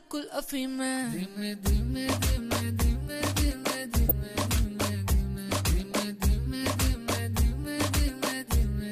افيمه ديمي ديمي ديمي